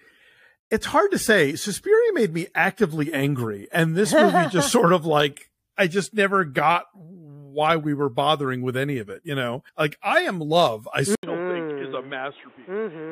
It's hard to say. Suspiria made me actively angry and this movie just sort of like I just never got why we were bothering with any of it. You know, like I Am Love, I still mm-hmm. think is a mm-hmm. masterpiece. Mm-hmm.